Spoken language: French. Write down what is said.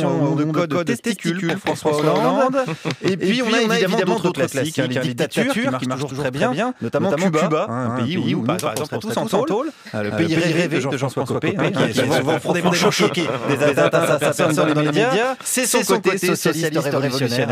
au nom de code testicule pour François Hollande. Et puis, on a évidemment d'autres classiques, hein, les dictatures qui marchent toujours très bien, notamment Cuba Hein, un pays où nous, par exemple, on serait tous en tôle, euh, le pays rêvé de Jean-François Copé, hein, qui est souvent profondément choqué des atteintes à sa personne dans les médias. C'est son côté socialiste révolutionnaire,